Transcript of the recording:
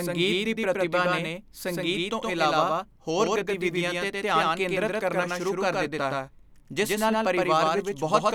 ਸੰਗੀਤ ਦੀ ਪ੍ਰਤਿਭਾ ਨੇ ਸੰਗੀਤ ਤੋਂ ਇਲਾਵਾ ਹੋਰ ਗਤੀਵਿਧੀਆਂ 'ਤੇ ਧਿਆਨ ਕੇਂਦਰਤ ਕਰਨਾ ਸ਼ੁਰੂ ਕਰ ਦਿੱਤਾ ਜਿਸ ਨਾਲ ਪਰਿਵਾਰ ਵਿੱਚ ਬਹੁਤ